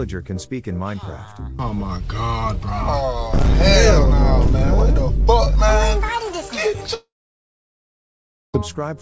can speak in Minecraft. Oh my god, bro. Oh, hell no, man. What the fuck, man? Get Subscribe